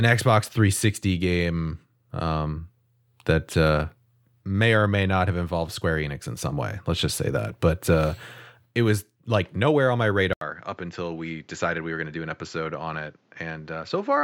Xbox 360 game um, that. Uh, may or may not have involved Square Enix in some way. Let's just say that. But uh, it was like nowhere on my radar up until we decided we were going to do an episode on it, and uh, so far